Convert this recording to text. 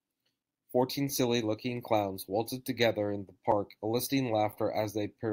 Fourteen silly looking clowns waltzed together in the park eliciting laughter as they